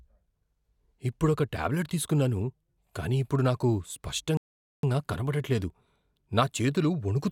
ఇప్పుడొక టాబ్లెట్ తీస్కున్నాను కానీ ఇప్పుడు నాకు స్పష్టంగా కనపడట్లేదు, నా చేతులు